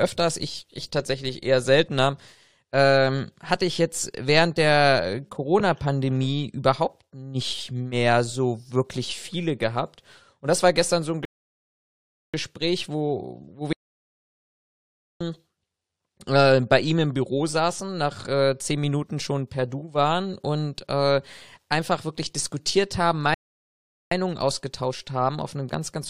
öfters, ich, ich tatsächlich eher seltener, ähm, hatte ich jetzt während der Corona-Pandemie überhaupt nicht mehr so wirklich viele gehabt. Und das war gestern so ein Gespräch, wo, wo wir äh, bei ihm im Büro saßen, nach äh, zehn Minuten schon per Du waren und äh, einfach wirklich diskutiert haben, Meinungen ausgetauscht haben auf einem ganz, ganz